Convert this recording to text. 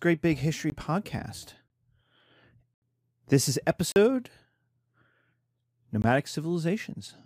Great Big History Podcast. This is episode Nomadic Civilizations